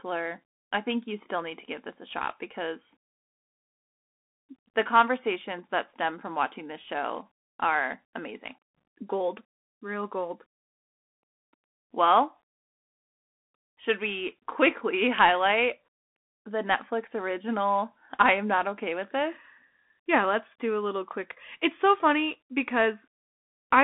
Bachelor, I think you still need to give this a shot because the conversations that stem from watching this show are amazing. Gold. Real gold. Well, should we quickly highlight the Netflix original I Am Not Okay with This? Yeah, let's do a little quick. It's so funny because I